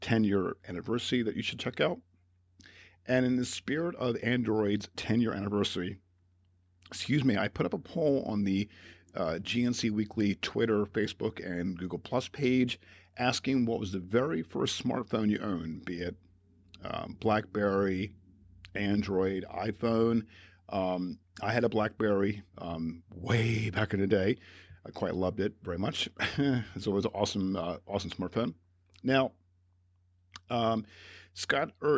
10 year anniversary that you should check out. And in the spirit of Android's 10 year anniversary, excuse me, I put up a poll on the uh, GNC Weekly Twitter, Facebook, and Google Plus page asking what was the very first smartphone you owned, be it um, Blackberry, Android, iPhone, um, I had a BlackBerry um, way back in the day. I quite loved it very much. so it was an awesome, uh, awesome smartphone. Now, um, Scott